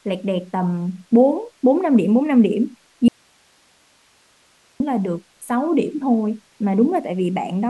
lẹt đẹt tầm 4 bốn 5 điểm 4 5 điểm duy là được 6 điểm thôi mà đúng là tại vì bạn